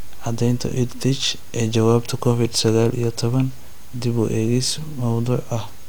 Caddaynta EdTech ee Jawaabta Covid sagaal iyo tobbaan: Dib u eegis mawduuc ah